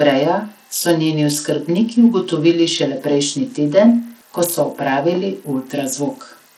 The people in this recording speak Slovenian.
breja, so njeni oskrbniki ugotovili šele prejšnji teden, ko so opravili ultrazvok.